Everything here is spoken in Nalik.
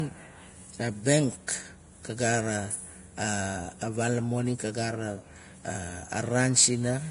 a benk ka gaat a a moni ka gaat a raan sina